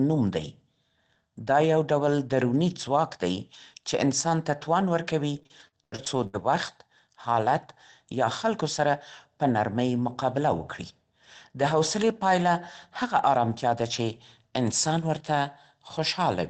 نوم دی. دا یو ډول درونی ځواک دی، چې انسان ته توان ورکوي، تر څو د وخت، حالت یا خلکو سره په نرمۍ مقابله وکړي. د حوصلې پایله هغه آرامتیا ده چې سړی ورته خوشحاله